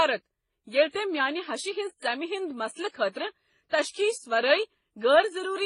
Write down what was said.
ییٚلہ تٔمۍ میٛانہ ہشہ ہٕنٛز ژمہ ہٕنٛد مسلہٕ خٲطرٕ تشخیص ورٲے غٲر ضٔروٗری